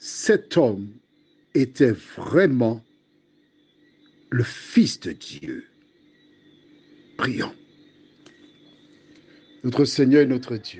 cet homme était vraiment le Fils de Dieu. Prions. Notre Seigneur et notre Dieu,